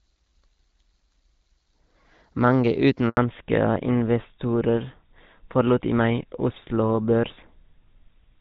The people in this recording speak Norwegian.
Mange utenlandske investorer forlot i mai Oslo Børs.